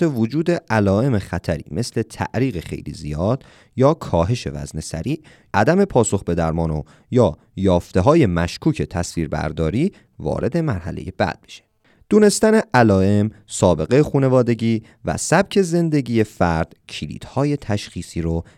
وجود علائم خطری مثل تعریق خیلی زیاد یا کاهش وزن سریع عدم پاسخ به درمان و یا یافته های مشکوک تصویربرداری وارد مرحله بعد بشه. دونستن علائم، سابقه خونوادگی و سبک زندگی فرد کلیدهای تشخیصی رو